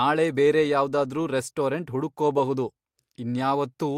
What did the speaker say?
ನಾಳೆ ಬೇರೆ ಯಾವ್ದಾದ್ರೂ ರೆಸ್ಟೋರೆಂಟ್ ಹುಡುಕ್ಕೋಬಹುದು. ಇನ್ಯಾವತ್ತೂ